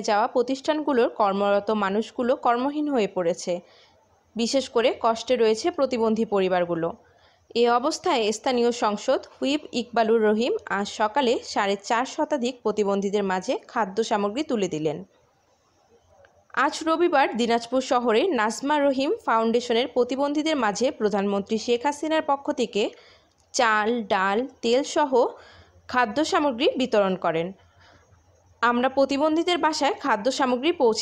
যাওয়া প্রতিষ্ঠানগুলোর কর্মরত মানুষগুলো কর্মহীন হয়ে পড়েছে বিশেষ করে কষ্টে রয়েছে প্রতিবন্ধী পরিবারগুলো এ অবস্থায় স্থানীয় সংসদ হুইপ ইকবালুর রহিম আজ সকালে সাড়ে চার শতাধিক প্রতিবন্ধীদের মাঝে খাদ্য সামগ্রী তুলে দিলেন আজ রবিবার দিনাজপুর শহরে নাজমা রহিম ফাউন্ডেশনের প্রতিবন্ধীদের মাঝে প্রধানমন্ত্রী শেখ হাসিনার পক্ষ থেকে চাল ডাল তেলসহ খাদ্য সামগ্রী বিতরণ করেন আমরা প্রতিবন্ধীদের বাসায় খাদ্য সামগ্রী পৌঁছে